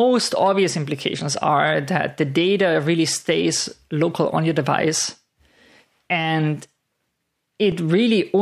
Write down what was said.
most obvious implications are that the data really stays local on your device, and it really